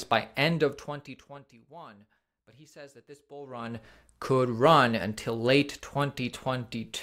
by end of 2021, but he says that this bull run could run until late 2022.